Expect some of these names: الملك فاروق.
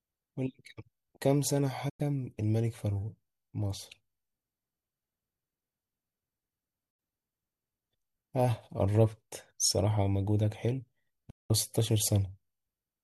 قول لي كم سنة حكم الملك فاروق مصر اه قربت الصراحة مجهودك حلو 16 سنة